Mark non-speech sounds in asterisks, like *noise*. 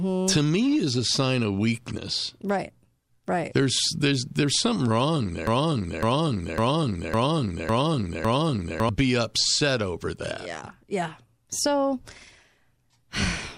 mm-hmm. to me, is a sign of weakness. Right. Right. There's there's there's something wrong there. be upset over that. Yeah. Yeah. So *sighs*